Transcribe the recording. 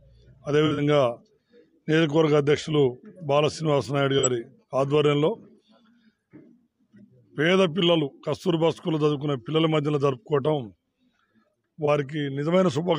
అదేవిధంగా నియోజకవర్గ అధ్యక్షులు బాల శ్రీనివాస నాయుడు గారి ఆధ్వర్యంలో పేద పిల్లలు కస్తూర్బా స్కూల్లో చదువుకునే పిల్లల మధ్యలో జరుపుకోవటం వారికి నిజమైన